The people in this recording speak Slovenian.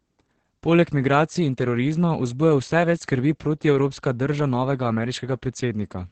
Poleg migracij in terorizma vzbuja vse več skrbi protievropska drža novega ameriškega predsednika.